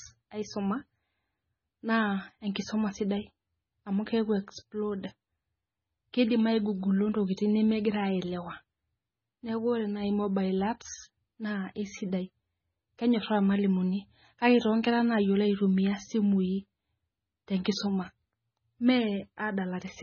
aisuma. Naa enkisuma sidai amu keeku explode. Keidim aigugula intokitin nemekira aelewa. Neeku wore naaji mobile apps, naa eisidai, kenyorraa irmalimuni, kake toonkera naayiolo aitumia isimui tenkisuma. Mee aadalare